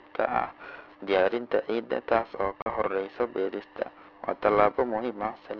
ka ah diyaarinta ciidda, taas oo ka horreyso beerista. Waa tallaabo muhim ah si